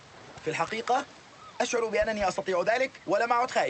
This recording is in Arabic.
في الحقيقة أشعر بأنني أستطيع ذلك ولم أعد